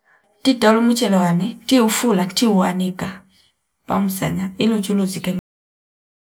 tita lumuchele wani chiufula chiuwanika pamuzanya ilu chuluzike